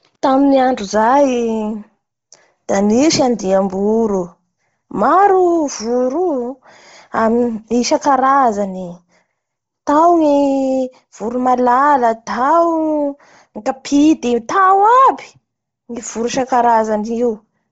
Nisy zany tanora maro a niengadia reo henga andafy agny hianatsy ny fomba fitatana oronasa, a hianatsy ny fomba fitatana olo sy ny fomba famorona asa